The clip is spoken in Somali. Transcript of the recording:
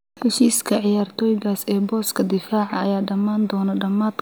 Heshiiska ciyaartoygaas ee booska difaaca ayaa dhammaan doona dhammaadka